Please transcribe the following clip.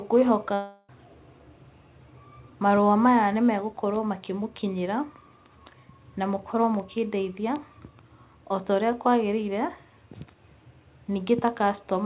ngwĩhoka marũa maya nĩ megũkorwo makĩmũkinyĩra na mũkorwo mũkĩndeithia o ta ũrĩa kwaagĩrĩire ningĩ ta customer